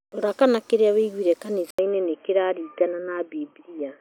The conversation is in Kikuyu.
Rora kana kĩria wũiguire kanitha-inĩ nĩ ma kũringana na bibilia